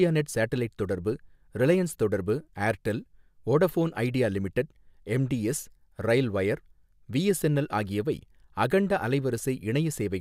Asianet satellite தொடர்பு, ரிலையன்ஸ் தொடர்பு, Airtel, Vodafone Idea Limited, MTS, RailWire, VSNL ஆகியவை அகண்ட அலைவரிசை இணைய